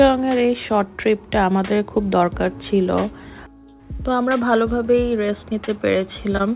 চিটাংয়ের এই শর্ট ট্রিপটা আমাদের খুব দরকার ছিল তো আমরা ভালোভাবেই রেস্ট নিতে পেরেছিলাম